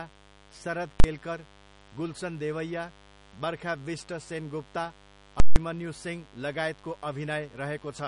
शरद केलकर, गुलसन देवैया, बरखा बिष्ट सेनगुप्ता, अभिमन्यु सिंह लगायतको अभिनय रहेको छ।